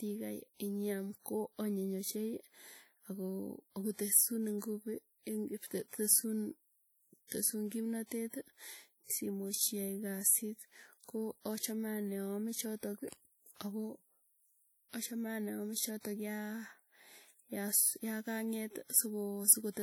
ikai inyiam ko anyiny ochei. Ako tesun inguvui eng tesun kipnoteti simuuch iai kasiit ko, ko achame anee aaame chotoki ako yaa kang'et sikoteswo